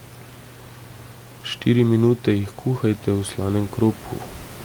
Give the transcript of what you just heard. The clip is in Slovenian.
Štiri minute jih kuhajte v slanem kropu.